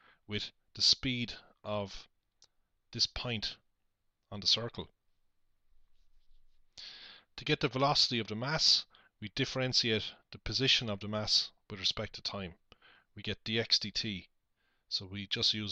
with the speed of this point on the circle. To get the velocity of the mass, we differentiate the position of the mass with respect to time. We get dx dt. So we just use